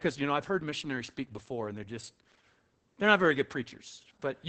because, you know, I've heard missionaries speak before, and they're just, they're not very good preachers, but